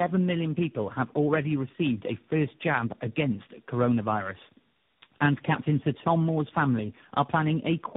11 million people have already received a first jab against coronavirus and Captain Sir Tom Moore's family are planning a